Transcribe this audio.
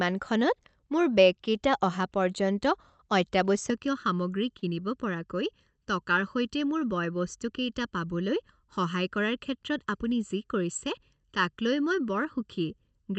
বিমানখনত মোৰ বেগকেইটা অহা পৰ্যন্ত অত্যাৱশ্যকীয় সামগ্ৰী কিনিব পৰাকৈ টকাৰ সৈতে মোৰ বয় বস্তকেইটা পাবলৈ সহায় কৰাৰ ক্ষেত্ৰত আপুনি যি কৰিছে তাক লৈ মই বৰ সুখী। গ্ৰাহক